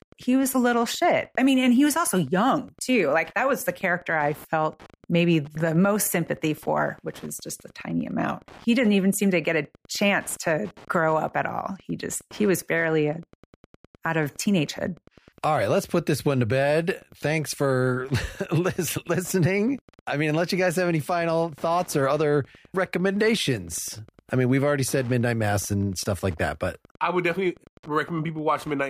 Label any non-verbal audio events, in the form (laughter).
He was a little shit. I mean, and he was also young too. Like that was the character I felt maybe the most sympathy for, which was just a tiny amount. He didn't even seem to get a chance to grow up at all. He just, he was barely a, out of teenagehood. All right, let's put this one to bed. Thanks for (laughs) listening. I mean, unless you guys have any final thoughts or other recommendations. I mean, we've already said Midnight Mass and stuff like that, but I would definitely recommend people watch Midnight